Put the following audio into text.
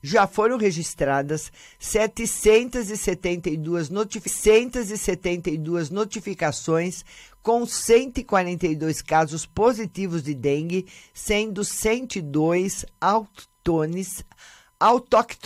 já foram registradas 772 notificações com 142 casos positivos de dengue, sendo 102 autotones, autóctones,